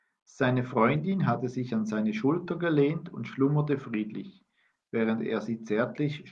Seine Freundin hatte sich an seine Schulter gelehnt und schlummerte friedlich, während er sie zärtlich